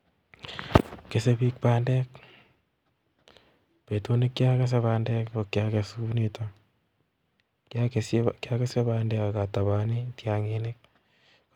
Kese biik bandek, betut nekiokese bandek ko kiakese kounitok, kiakese bandek ak ataboni tong'inik